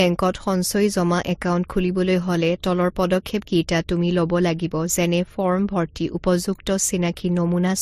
বেংকত সঞ্চয়ী জমা একাউন্ট খুলিবলৈ হ'লে তলৰ পদক্ষেপ কেইটা তুমি ল'ব লাগিব যেনে ফৰ্ম ভৰ্তি উপযুক্ত চিনাকি নমুনা